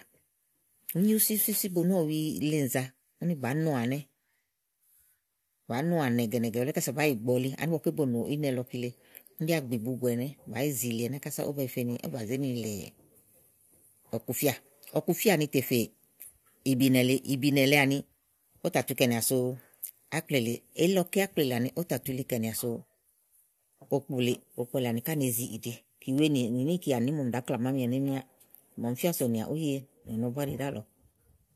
ùú nyi wúsíwúsí, ubonúɔ̀wi le nìza úni bàá noà ɛnɛ́, bàá noà nɛ̀gɛ̀nɛ̀gɛ̀ wulé ása bàá yi gbɔ̀ɔli ani ígbɔké bo nò ínɛ lɔ kile úni ɖí àgbí ìbubù ɛnɛ́, bàá yì zìlì ɛnɛ́ kása ówó bà zé fe ni yìlè ɔkufíà ɔkufíà àni tè fè ìbì ìnɛ̀ lee, ìbììnɛ̀ lèe áni ówó tà tu kɛ̀nìà so ákple lèeè elilɔké ákple lèe áni ká ówó tà tu kɛ̀nìà so okpo lèeè. okpo lèe àni ká nèe zi ìɖe. kìwèenì nì níìkeanì úni ɖi màa ɔmi ɖàá klaà ámi ɛnɛ́ míá màa ɔmi fíà sònìà úye nɔ̀nɔ ɔ̀ɖi búá ɖálɔ̀ɔ.